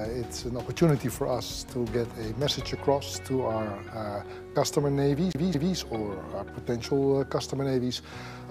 it's an opportunity for us to get a message across to our uh, customer navies or our potential uh, customer navies